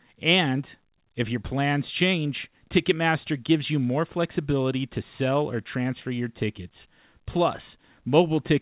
And if your plans change, Ticketmaster gives you more flexibility to sell or transfer your tickets. Plus, mobile